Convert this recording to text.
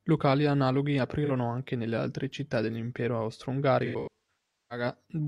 Locali analoghi aprirono anche nelle altre città dell'impero austroungarico: Praga,